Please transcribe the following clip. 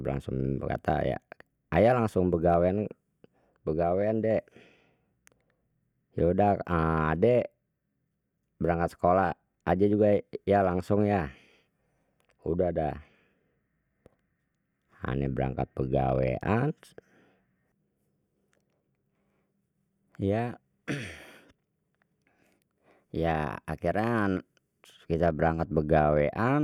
ayah langsung begawean begawean dik, ya udah adik berangkat sekolah aja juga ya langsung ya udah dah ane berangkat begawean ya ya akhirnya kita berangkat begawean